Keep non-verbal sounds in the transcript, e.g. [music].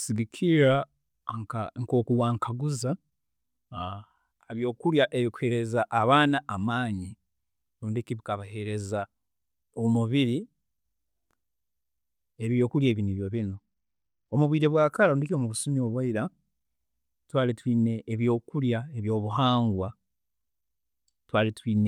Okusigiikiirra nka nkoku waankaguza, [hesitation] habyokurya ebikuha abaana amaani rundi ki bikabaheereza omubiri, ebyokurya ebi nibyo binu. Omubwiire bwa kara buri kiro mubusumi obwiira, twaari twiine ebyokurya ebyobuhangwa, twaari twiine